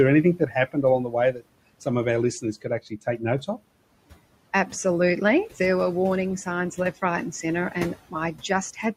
there anything that happened along the way that some of our listeners could actually take notes of? Absolutely. There were warning signs left, right, and center. And I just had